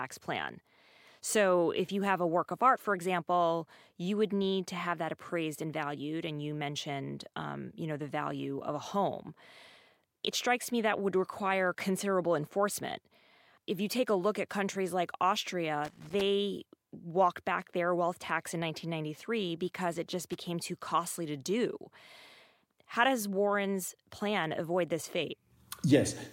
Tax Plan. So, if you have a work of art, for example, you would need to have that appraised and valued. And you mentioned, um, you know, the value of a home. It strikes me that would require considerable enforcement. If you take a look at countries like Austria, they walked back their wealth tax in 1993 because it just became too costly to do. How does Warren's plan avoid this fate? Yes.